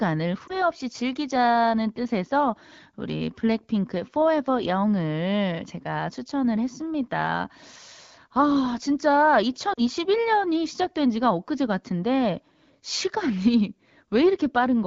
시간을 후회 없이 즐기자는 뜻에서 우리 블랙핑크의 Forever Young을 제가 추천을 했습니다. 아, 진짜 2021년이 시작된 지가 엊그제 같은데 시간이 왜 이렇게 빠른